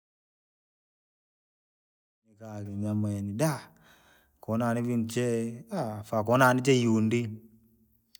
visambuka sana kunane miti au nika dah! Konali vii nchee. faa konaninije iyundi,